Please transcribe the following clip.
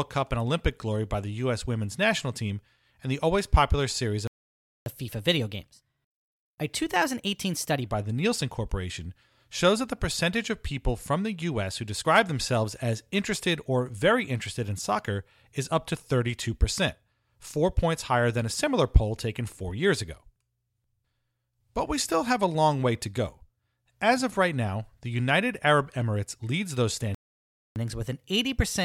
Cup and Olympic glory by the U.S. women's national team, and the always popular series of FIFA video games. A 2018 study by the Nielsen Corporation shows that the percentage of people from the U.S. who describe themselves as interested or very interested in soccer is up to 32%, four points higher than a similar poll taken four years ago but we still have a long way to go. As of right now, the United Arab Emirates leads those standings with an 80%